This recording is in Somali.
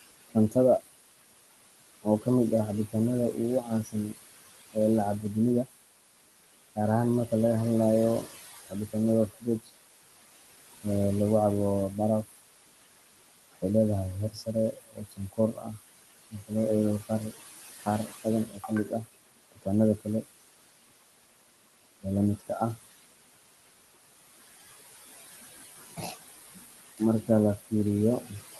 Fantada, oo ka mid ah cabitaanada ugu caansan ee la cabo dunida, gaar ahaan marka laga hadlayo cabitaanada fudud ee lagu cabo baraf, waxay leedahay heer sare oo sonkor ah marka loo eego qaar badan oo ka mid ah cabitaanada kale ee la midka ah. Marka la fiiriyo koob